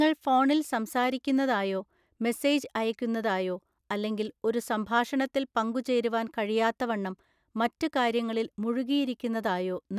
ഫോണിൽ സംസാരിക്കുന്നതായോ, മെസ്സേജ് അയയ്‌ക്കുന്നതായോ, അല്ലെങ്കിൽ ഒരു സംഭാഷണത്തിൽ പങ്കുചേരുവാൻ കഴിയാത്തവണ്ണം മറ്റുകാര്യങ്ങളിൽ മുഴുകിയിരിക്കുന്നതായോ